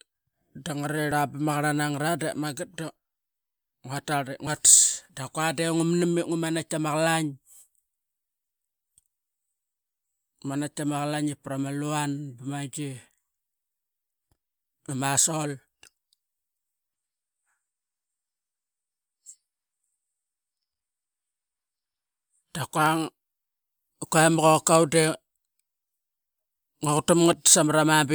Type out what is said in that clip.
Da nga rarirl bama qarlana ngat dep magat da nguatarl nguatarl ep ngua tas da qua de qua ugumnam ngat ep ngu manait tama qalain, ngu manait tama qalain ep prama luan bama gi, ama sol. Da kua kua ama qokau de ngua qutam ngat samara ma